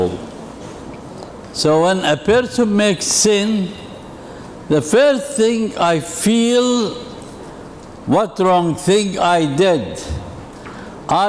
So when a person makes sin, the first thing I feel, what wrong thing I did. I